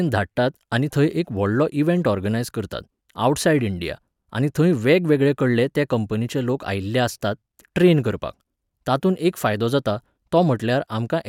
धाडटात आनी थंय एक व्हडलो इवँट ऑर्गनायज करतात, आवटसायड इंडिया, आनी थंय वेगवेगळेकडले त्या कंपनीचे लोक आयिल्ले आसतात ट्रेन करपाक. तातूंत एक फायदो जाता, तो म्हटल्यार आमकां